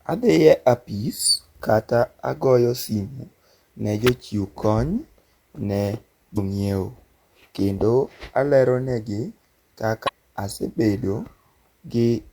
Adhi e apis kata agoyo simu ne jochiw kony ne jong'iewo kendo alero ne gi kaka asebedo gi